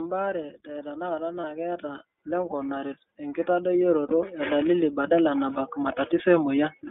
embaare etenakata naa keeta lengo naret enkitadoyioroto e dalili badala nabak matatiso emoyia.